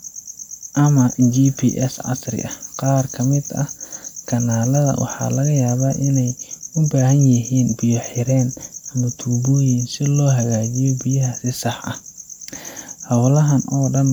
ama GPS casri ah. Qaar ka mid ah kanaalada waxaa laga yaabaa in ay u baahan yihiin biyo-xireenno ama tuubooyin si loo hago biyaha si sax ah. Hawlahan oo dhan